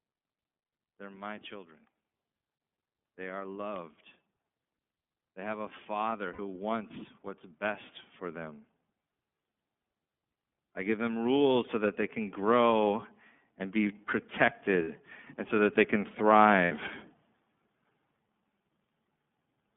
They're my children. They are loved. They have a father who wants what's best for them. I give them rules so that they can grow and be protected and so that they can thrive.